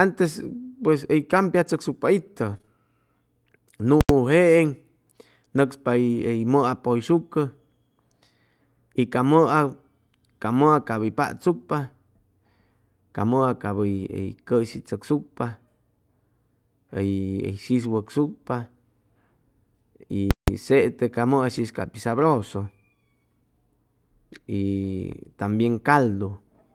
Antes pues hʉy campiachʉcsucpa itʉ nuu jeeŋ nʉcspa hʉy mʉa pʉyshucʉ y ca mʉa ca mʉa cap hʉy patsucpa ca mʉa cap hʉy hʉy cʉshi tzʉcsucpa hʉy shis wʉcsucpa y sete ca mʉa shis cap pi sabroso y tambien caldu